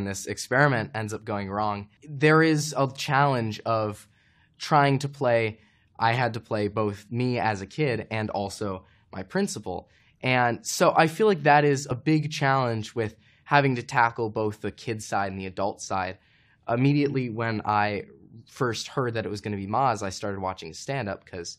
this experiment ends up going wrong. There is a challenge of trying to play. I had to play both me as a kid and also my principal, and so I feel like that is a big challenge with having to tackle both the kid side and the adult side. Immediately when I first heard that it was going to be Maz, I started watching stand up because